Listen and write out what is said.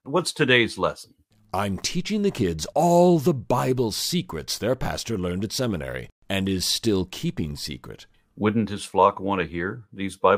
What's today's lesson? I'm teaching the kids all the Bible secrets their pastor learned at seminary and is still keeping secret. Wouldn't his flock want to hear these Bible